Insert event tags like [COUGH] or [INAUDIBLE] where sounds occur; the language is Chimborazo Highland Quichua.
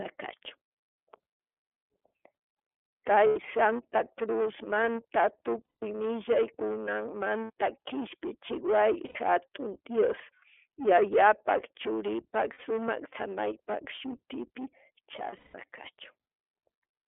kachun. Kay santa cruz manta, tukuy millakunamanta kishpiway jatun Dios, [NOISE] yayapak, churipak, sumak samaypak shutipi chashna kachun.